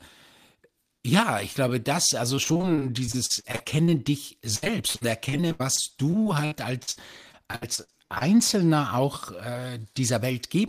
ja, ich glaube, das, also schon dieses Erkenne dich selbst und erkenne, was du halt als, als Einzelner auch äh, dieser Welt geben